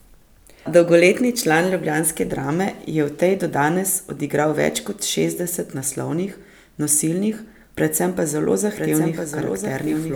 Dolgoletni član ljubljanske Drame je v tej do danes odigral več kot šestdeset naslovnih, nosilnih, predvsem pa zelo zahtevnih karakternih